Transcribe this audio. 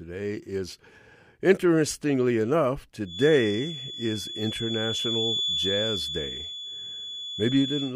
Today is, interestingly enough, today is International Jazz Day. Maybe you didn't